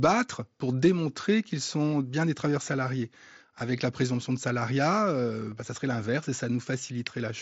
battre pour démontrer qu'ils sont bien des travailleurs salariés avec la présomption de salariat, euh, bah, ça serait l'inverse et ça nous faciliterait la